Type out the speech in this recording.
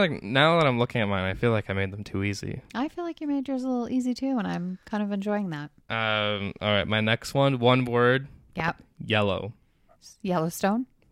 like now that I'm looking at mine, I feel like I made them too easy. I feel like you made yours a little easy too, and I'm kind of enjoying that. Um. All right, my next one, one word. Yep. Yellow. Yellowstone?